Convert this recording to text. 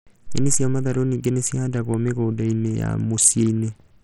Nyeni cia matharũ ningĩ nĩcihandagwo mĩgũnda-inĩ ya mũciĩ-inĩ